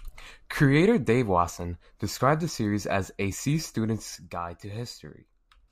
Creator Dave Wasson described the series as "a C-student's guide to history".